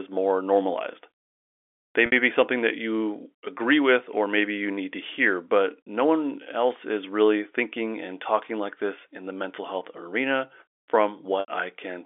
more normalized. They may be something that you agree with or maybe you need to hear, but no one else is really thinking and talking like this in the mental health arena, from what I can